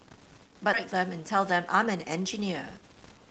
but correct them and tell them I'm an engineer